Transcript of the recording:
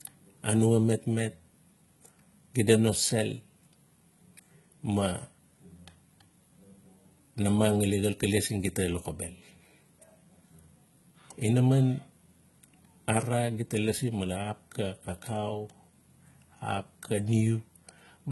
anua metmet xida no sel ma namang ngali xalkalesiin gita lokobel. Inaman arara gita lasi male axap xa kakao. axap xa niu.